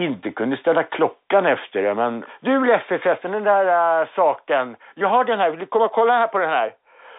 inte kunde ställa klockan efter det. Men du Leffe förresten, den där äh, saken. Jag har den här, vill du komma och kolla här på den här?